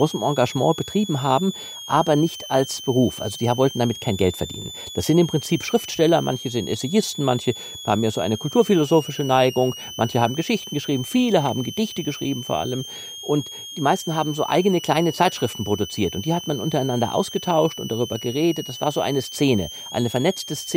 großem Engagement betrieben haben, aber nicht als Beruf. Also die wollten damit kein Geld verdienen. Das sind im Prinzip Schriftsteller, manche sind Essayisten, manche haben ja so eine kulturphilosophische Neigung, manche haben Geschichten geschrieben, viele haben Gedichte geschrieben vor allem. Und die meisten haben so eigene kleine Zeitschriften produziert. Und die hat man untereinander ausgetauscht und darüber geredet. Das war so eine Szene, eine vernetzte